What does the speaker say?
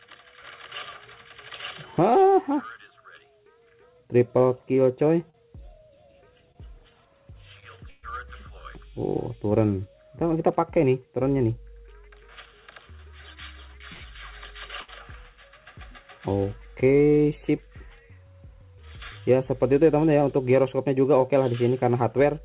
ah, ah. triple kill coy oh turun kita, kita pakai nih turunnya nih Oke, sip. Ya, seperti itu ya teman ya untuk gyroscope-nya juga oke okay lah di sini karena hardware.